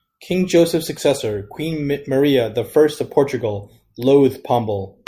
King Joseph's successor, Queen Maria the First of Portugal, loathed Pombal.